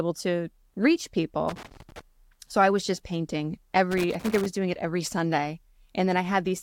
able to reach people. So I was just painting every, I think I was doing it every Sunday. And then I had these